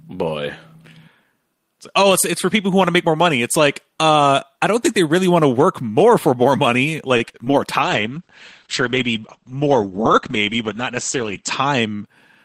boy. oh, it's it's for people who want to make more money. It's like uh, I don't think they really want to work more for more money, like more time. Sure, maybe more work, maybe, but not necessarily time